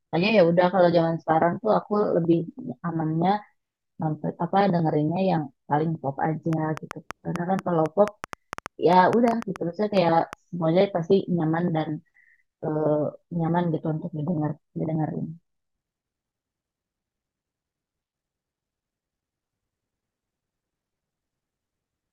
Makanya ya udah kalau zaman sekarang tuh aku lebih amannya nonton apa dengerinnya yang paling pop aja gitu karena kan kalau pop ya udah gitu saya kayak semuanya pasti nyaman dan eh, nyaman gitu untuk didengar didengerin